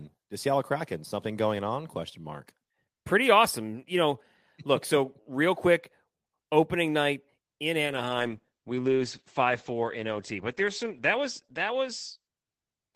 the Seattle Kraken, something going on? Question mark. Pretty awesome. You know, look, so real quick, opening night in Anaheim, we lose 5-4 in OT. But there's some that was that was